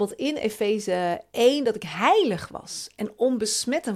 in Efeze 1 dat ik heilig was en onbesmet en